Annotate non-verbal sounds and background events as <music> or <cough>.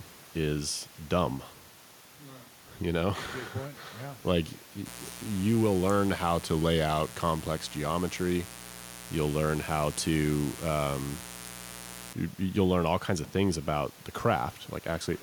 is dumb. Right. You know, <laughs> yeah. like y- you will learn how to lay out complex geometry. You'll learn how to um, you'll learn all kinds of things about the craft, like actually